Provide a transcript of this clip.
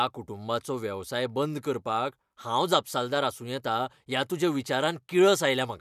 कुटुंबाचो वेवसाय बंद करपाक हांव जापसालदार आसूं येता ह्या तुज्या विचारान किळस आयल्या म्हाका.